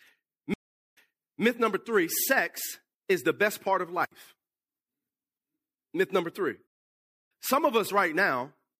Myth number three, sex is the best part of life. Myth number three. Some of us right now